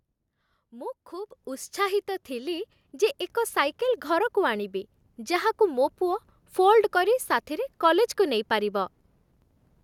ମୁଁ ଖୁବ୍ ଉତ୍ସାହିତ ଥିଲି ଯେ ଏକ ସାଇକେଲ୍ ଘରକୁ ଆଣିବି, ଯାହାକୁ ମୋ ପୁଅ ଫୋଲ୍ଡ କରି ସାଥିରେ କଲେଜକୁ ନେଇପାରିବ।